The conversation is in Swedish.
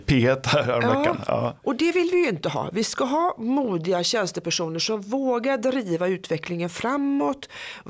P1 här häromveckan. Ja. ja. Och det vill vi ju inte ha. Vi ska ha modiga tjänstepersoner som vågar driva utvecklingen framåt,